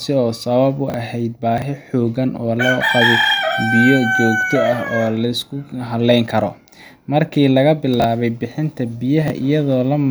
taasoo sabab u ahayd baahi xooggan oo loo qabo biyo joogto ah oo la isku halayn karo. Markii laga bilaabay bixinta biyaha iyada oo loo